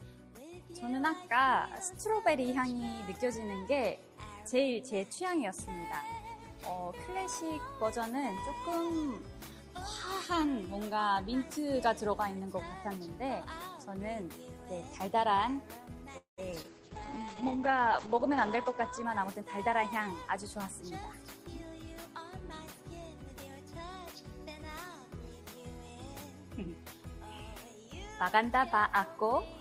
저는 아까 스트로베리 향이 느껴지는 게 제일 제 취향이었습니다. 어, 클래식 버전은 조금 화한 뭔가 민트가 들어가 있는 것 같았는데 저는 네, 달달한 네, 뭔가 먹으면 안 될 것 같지만 아무튼 달달한 향 아주 좋았습니다. 마간다 바 아꼬